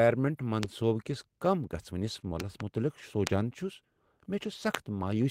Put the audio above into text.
retirement منصوبہٕ کس کم گژھوِنس مۄلس متعلق سونچان چھُس ،مےٚ چھُ سخت مایوٗسی